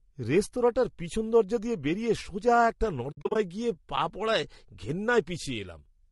রেস্তোরাঁটার পেছনের দরজা দিয়ে বেরিয়ে সোজা একটা নর্দমায় গিয়ে পা পড়ায় ঘেন্নায় পিছিয়ে এলাম।